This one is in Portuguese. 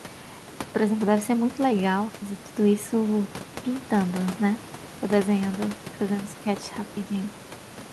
Por exemplo, deve ser muito legal fazer tudo isso pintando, né? Ou desenhando, fazendo sketch rapidinho.